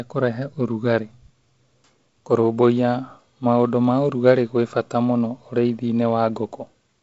kũrehe ũrugarĩ: Kũrũmbũiya maundũ ma ũrugarĩ kwĩ bata mũno ũrĩithi -inĩ wa ngũkũ.